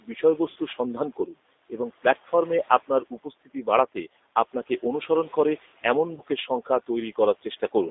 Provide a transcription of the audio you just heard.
বিষয়বস্তু সন্ধান করুন এবং প্ল্যাটফর্মে আপনার উপস্থিতি বাড়াতে, আপনাকে অনুসরণ করে, এমন লোকের সংখ্যা তৈরি করার চেষ্টা করুন।